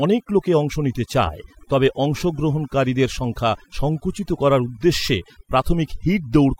অনেক লোকে অংশ নিতে চায়, তবে অংশগ্রহণকারীদের সংখ্যা সংকুচিত করার উদ্দেশ্যে প্রাথমিক হিট দৌড়